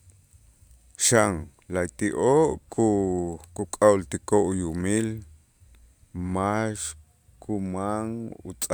xan la'ayti'oo' ku- kuk'a'ooltikoo' uyumil max kuman